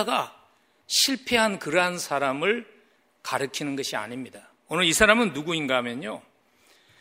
실패한 그러한 사람을 가르치는 것이 아닙니다. 오늘 이 사람은 누구인가 하면요.